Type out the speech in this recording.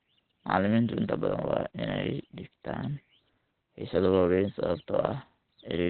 Macallimiintu inta badan waa inay dhigtaan xiisado waaweyn sababtoo ah ciriiriga